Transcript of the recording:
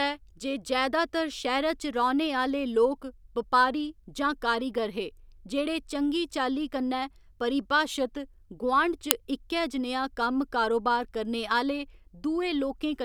ऐ जे जैदातर शैह्‌रा च रौह्‌ने आह्‌ले लोक बपारी जां कारीगर हे, जेह्‌ड़े चंगी चाल्ली कन्नै परिभाशत गुआंढ च इक्कै जनेहा कम्म कारोबार करने आह्‌ले दुए लोकें